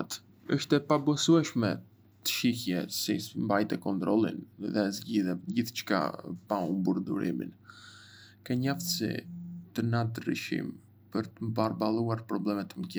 ishte e pabesueshme të shihje se si mbajte kontrollin dhe zgjidhje gjithçka pa humbur durimin. Ke një aftësi të natyrshme për të përballuar problemet me